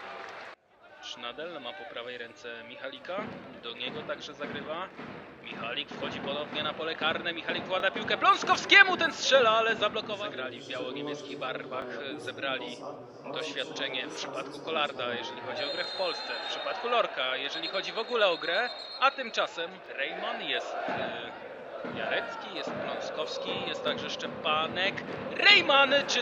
Szynadel ma po prawej ręce Michalika, do niego także zagrywa. Michalik wchodzi ponownie na pole karne, Michalik włada piłkę Pląskowskiemu, ten strzela, ale zablokował. Zagrali w biało-niebieskich barwach, zebrali doświadczenie w przypadku Kolarda, jeżeli chodzi o grę w Polsce, w przypadku Lorka, jeżeli chodzi w ogóle o grę, a tymczasem Raymond jest e, Jarecki, jest Pląskowski, jest także Szczepanek. Rejman, czy